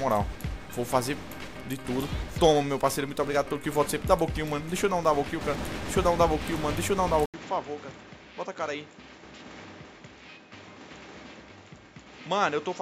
moral. Vou fazer de tudo. Toma, meu parceiro, muito obrigado pelo que voto sempre. Double kill, mano. Deixa eu dar um double kill, cara. Deixa eu dar um double kill, mano. Deixa eu dar um double kill, por favor, cara. Bota a cara aí. Mano, eu tô